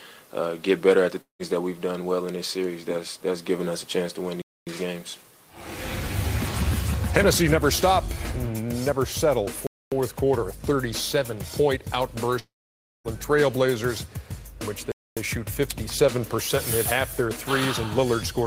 uh, get better at the things that we've done well in this series. That's that's given us a chance to win these games. Hennessy never stop, never settle. Fourth quarter, a 37-point outburst Portland Trailblazers, in which they shoot 57% and hit half their threes, and Lillard scores